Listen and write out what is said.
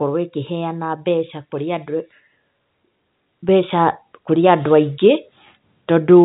ĩkĩheana mbeca kũrĩ andũ aingĩ tondũ